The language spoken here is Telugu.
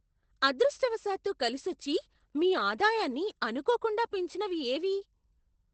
అదృష్టవశాత్తు కలిసొచ్చి మీ ఆదాయాన్ని అనుకోకుండా పెంచినవి ఏవి?